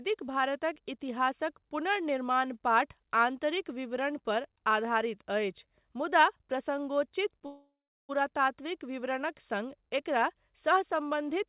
भारतक इतिहासक पुनर्निर्माण पाठ आन्तरिक विवरण पर आधारित अछि मुदा प्रसङ्गोचित पुरातात्विक विवरणक सङ्ग एकरा सहसम्बन्धित